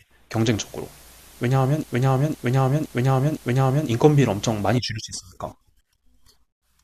경쟁적으로. 왜냐하면 인건비를 엄청 많이 줄일 수 있으니까.